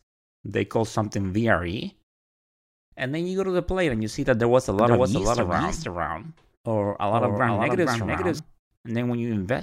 they call something VRE. And then you go to the plate and you see that there was a lot of yeast around or a lot of gram negatives around. And then when you